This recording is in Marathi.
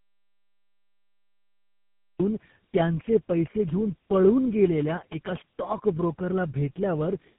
हजारो करून त्यांचे पैसे घेऊन पळून गेलेल्या एका स्टॉक ब्रोकरला भेटल्यावर